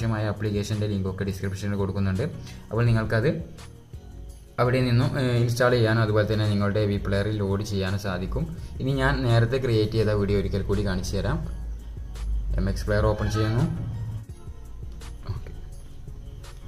അപ്ലിക്കേഷൻ്റെ ലിങ്കൊക്കെ ഡിസ്ക്രിപ്ഷനിൽ കൊടുക്കുന്നുണ്ട് അപ്പോൾ നിങ്ങൾക്കത് അവിടെ നിന്നും ഇൻസ്റ്റാൾ ചെയ്യാനും അതുപോലെ തന്നെ നിങ്ങളുടെ വി പ്ലെയറിൽ ലോഡ് ചെയ്യാനും സാധിക്കും ഇനി ഞാൻ നേരത്തെ ക്രിയേറ്റ് ചെയ്ത വീഡിയോ ഒരിക്കൽ കൂടി കാണിച്ചു തരാം എം എക്സ് പ്ലെയർ ഓപ്പൺ ചെയ്യുന്നു